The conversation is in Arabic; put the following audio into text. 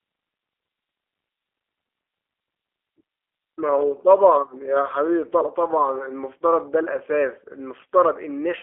ما هو طبعا يا حبيبي ط- طبعا المفترض ده الأساس المفترض إن